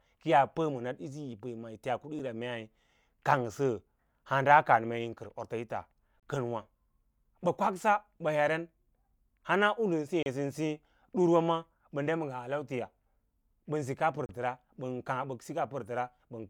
ki yaa pəɗ ma natꞌisi yi pəə yo tics bukra ira mei kangsə hanɗa kaan mee koyi kər kwêêle ta kəmwa, ɓə kwaksa ɓə hene hana u nən seẽ seẽn sêě durwa ma ɓə dem nga alautiya, ɓə dem nga alatiya ɓən sikas pərtəra bən